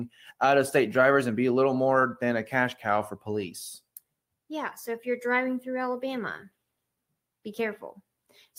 out-of-state drivers and be a little more than a cash cow for police. Yeah. So if you're driving through Alabama, be careful.